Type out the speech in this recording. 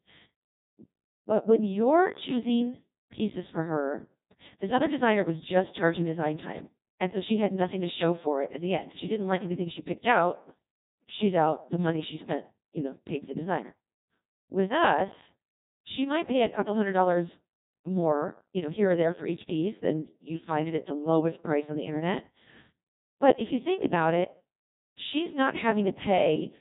But when you're choosing pieces for her, this other designer was just charging design time. And so she had nothing to show for it at the end. If she didn't like anything she picked out, she's out the money she spent, you know, paid the designer. With us, she might pay a couple hundred dollars more, you know, here or there for each piece than you'd find it at the lowest price on the internet. But if you think about it, she's not having to pay